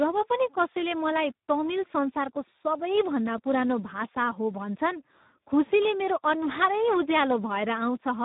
पनि कसैले मलाई तमिल संसारको सबैभन्दा पुरानो भाषा हो भन्छन्, खुसीले मेरो अनुहारै उज्यालो भएर आउँछ